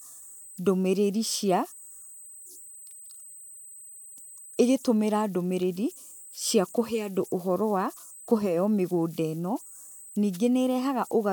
ndũmĩrĩri cia, ĩgĩtũmĩra ndũmĩrĩri cia kũhe andũ ũhoro wa kũheyo mĩgũnda ĩno. Ningĩ nĩ ĩrehaga